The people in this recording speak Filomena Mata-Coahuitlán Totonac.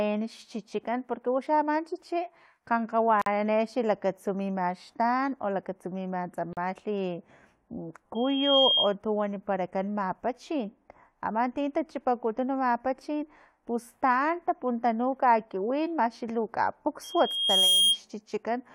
leen xchichikan porque u aman chichi kgankgawanan axni lakatsu mima xtan o lakatsu mima tsamalhi cuyu o tu wanikarakan mapachin ama ti tachiparacutun mapachin pus taan tamputanu kakiwim akxni lu kapusksuats ta leen xchichikan